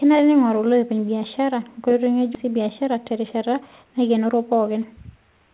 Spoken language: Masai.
Kenare neing'goru lopeny biashara nkoitoi ng'ejuko naasie biashara tenarishata naikenoro pookin